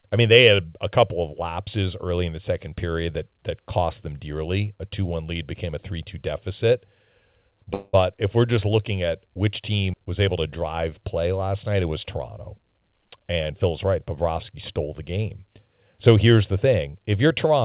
I mean, they had a couple of lapses early in the second period that that cost them dearly. A two-one lead became a three-two deficit. But if we're just looking at which team was able to drive play last night, it was Toronto. And Phil's right. Bobrovsky stole the game. So here's the thing if you're Toronto,